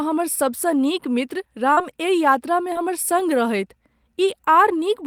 हमर सबसँ नीक मित्र राम एहि यात्रामे हमर सङ्ग रहैत। ई आर नीक